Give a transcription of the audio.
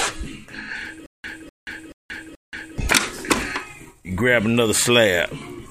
You grab another slab.